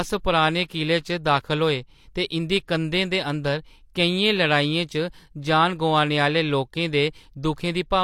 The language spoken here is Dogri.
अस पुराने किले च दाखल होए ते इंʼदी कंधें दे अंदर केईं लड़ाइयें च जान गोआनै आह्‌ले लोकें दे दुखै दी